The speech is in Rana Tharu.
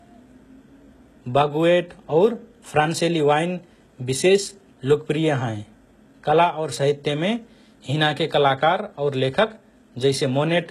बागुएट और फ्रान्सेली वाइन विशेष लोकप्रिय हएँ । कला और साहित्यमे हिनाके कलाकार और लेखक जैसे मोनेट,